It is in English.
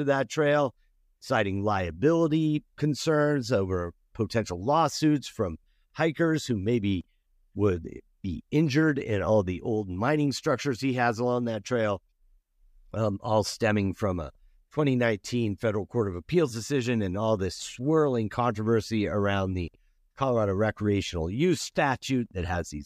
that trail, citing liability concerns over potential lawsuits from hikers who maybe would be injured in all the old mining structures he has along that trail, um, all stemming from a 2019 federal court of appeals decision and all this swirling controversy around the Colorado recreational use statute that has these